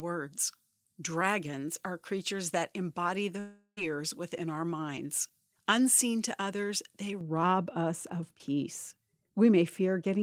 words. Dragons are creatures that embody the fears within our minds. Unseen to others, they rob us of peace. We may fear getting